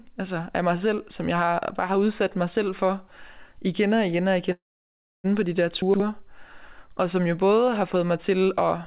altså af mig selv, som jeg har, bare har udsat mig selv for igen og igen og igen på de der ture. Og som jo både har fået mig til at